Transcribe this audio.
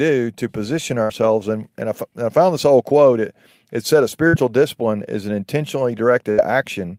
do to position ourselves. And, and I found this old quote. It, it said, A spiritual discipline is an intentionally directed action